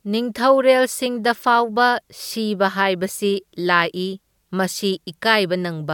ꯅꯤꯡꯊꯧꯔꯦꯜꯁꯤꯡꯗꯐꯥꯎꯕ ꯁꯤꯕ ꯍꯥꯢꯕꯁꯤ ꯂꯥꯛꯏ ꯃꯁꯤ ꯏꯀꯥꯢꯕ ꯅꯪꯕ